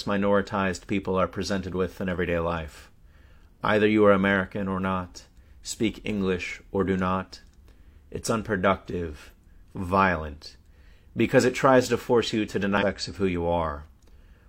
minoritized people are presented with in everyday life. Either you are American or not speak English or do not, it's unproductive, violent, because it tries to force you to deny aspects of who you are.